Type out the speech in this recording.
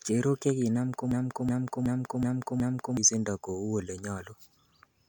Chererok chekinam nyigisindo kou olenyolu.